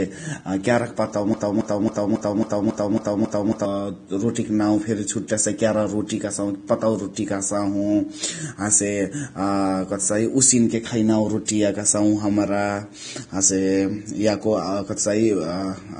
क्यारक पतवमा अ रोटी क नाउ फेरी छुट्टै हसइ क्यारा रोटी कहसाहु पतवा रोटी कहसाहु । हसे अ कथसाइ उसिनके खैनावा रोटिय कहसाहु हमरा हसे याको अ कथसाइ